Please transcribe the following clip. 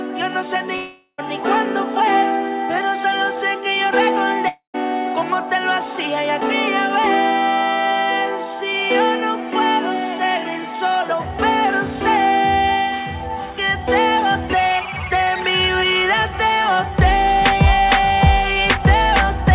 Yo no sé ni ni cuándo fue. Pero solo sé que yo recordé cómo te lo hacía y aquella vez.